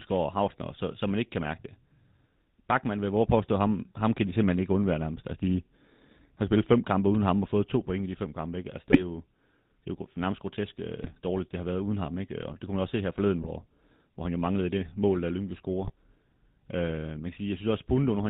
Julesgaard og Havsner, så, så man ikke kan mærke det. Bakman vil vore påstå, ham, ham kan de simpelthen ikke undvære nærmest. Altså, de har spillet fem kampe uden ham og fået to point i de fem kampe. Ikke? Altså, det er jo, det er jo nærmest grotesk øh, dårligt, det har været uden ham. Ikke? Og det kunne man også se her forleden, hvor, hvor han jo manglede det mål, der Lyngby scorer. Øh, man kan sige, jeg synes også, Bundo, nu har han